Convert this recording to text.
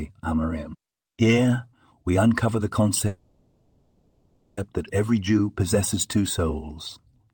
Amarim. Here, we uncover the concept that every Jew possesses two souls.